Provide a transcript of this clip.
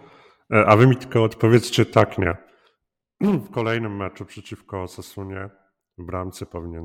E, a wy mi tylko odpowiedzcie tak, nie. W kolejnym meczu przeciwko Osasunie w bramce powinien